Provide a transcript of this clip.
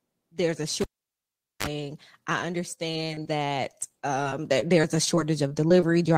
there's a shortage everything i understand that um that there's a shortage of delivery